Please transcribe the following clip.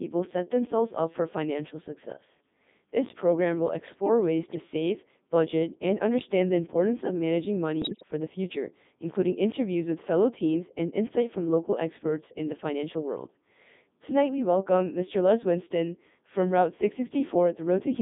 people set themselves up for financial success? This program will explore ways to save, budget, and understand the importance of managing money for the future, including interviews with fellow teens and insight from local experts in the financial world. Tonight we welcome Mr. Les Winston from Route 664, the Road to